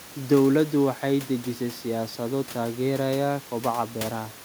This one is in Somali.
Dawladdu waxay dejisaa siyaasado taageeraya kobaca beeraha.